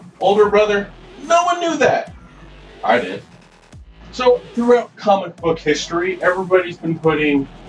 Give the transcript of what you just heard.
older brother, no one knew that. I did. So, throughout comic book history, everybody's been putting